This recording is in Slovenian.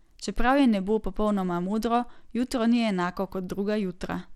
Čeprav je nebo popolnoma modro, jutro ni enako kot druga jutra.